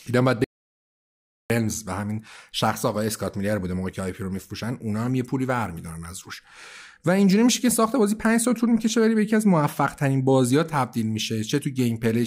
اینا باید بگیم رنز و همین شخص آقای اسکات میلر بوده موقع که آی پی رو میفروشن اونا هم یه پولی ور میدارن از روش و اینجوری میشه که ساخت بازی 5 سال طول میکشه ولی به یکی از موفق ترین بازی ها تبدیل میشه چه تو گیم پلی